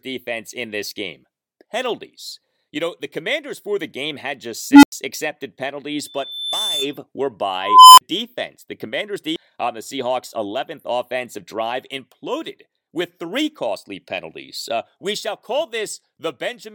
defense in this game penalties. You know, the Commanders for the game had just six accepted penalties, but five were by defense. The Commanders defense on the Seahawks' 11th offensive drive imploded with three costly penalties. Uh, we shall call this the Benjamin